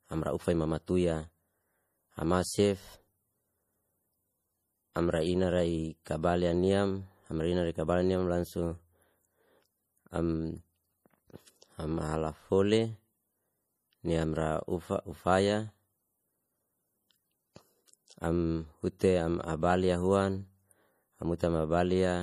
amra ufay mamatuya, am asef amra inarayi kabalya niyam, amra inarayi kabalya niyam lansu, am- am halafole ni amra ufa ufaya. Am hute am abalya huan, am hute am abalya.